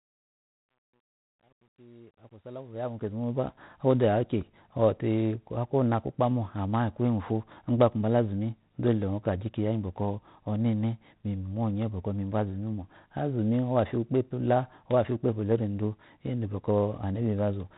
te gbo owo le akute aku asala uwu oya mukezu moba kwo da akye te ona kwokpa mo kuya ngufo ugba aku mba azumi yede əɔ kagyi kiya gyi bɔkɔ ɔnɛna mi mi niyɔnyɛ uwu bɔkɔ nu bya azumi iwomo azumi əɔwo afyi uwo kpela kwo afyi uwokpo leredo yedebokɔ anebi bazɔ